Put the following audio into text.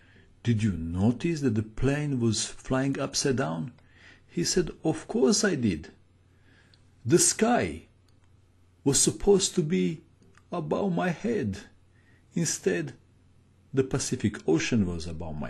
Did you notice that the plane was flying upside down? He said, Of course I did. The sky was supposed to be above my head. Instead, the Pacific Ocean was above my